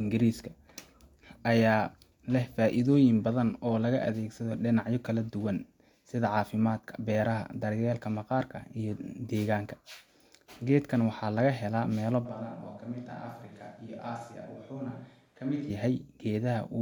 Ingiriisi, ayaa leh faa’iidooyin badan oo loo adeegsado dhinacyo kala duwan, sida caafimaadka, beeraha, daryeelka maqaarka iyo deegaanka. Geedkan waxaa laga helaa meelo badan oo ka mid ah Afrika iyo Aasiya, wuxuuna ka mid yahay geedaha